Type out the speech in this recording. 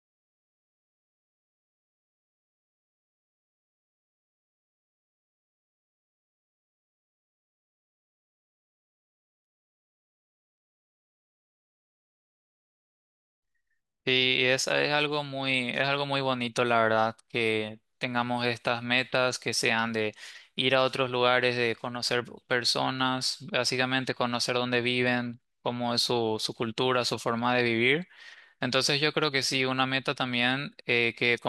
Sí, y es, es algo muy, es algo muy bonito, la verdad, que tengamos estas metas que sean de ir a otros lugares, de conocer personas, básicamente conocer dónde viven, cómo es su, su cultura, su forma de vivir. Entonces yo creo que sí, una meta también eh, que